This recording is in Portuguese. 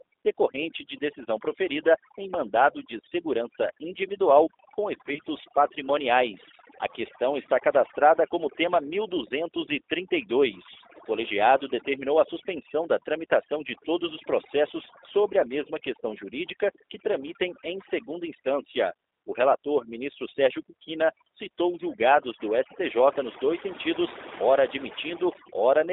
decorrente de decisão proferida em mandado de segurança individual com efeitos patrimoniais. A questão está cadastrada como tema 1232. O colegiado determinou a suspensão da tramitação de todos os processos sobre a mesma questão jurídica que tramitem em segunda instância. O relator, ministro Sérgio Cuquina, citou julgados do STJ nos dois sentidos, ora admitindo, ora